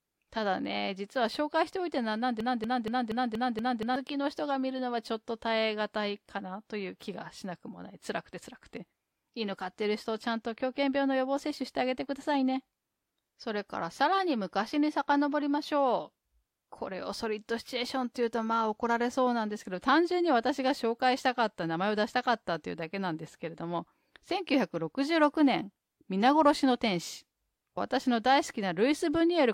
ただね、実は紹介しておいてなんなんで好きの人が見るのはちょっと耐え難いかなという気がしなくもない。辛くて辛くて。犬飼ってる人をちゃんと狂犬病の予防接種してあげてくださいね。それからさらに昔に遡りましょう。これをソリッドシチュエーションっていうとまあ怒られそうなんですけど、単純に私が紹介したかった、名前を出したかったっていうだけなんですけれども、1966年、皆殺しの天使。私の大好きなルイス・ブニエル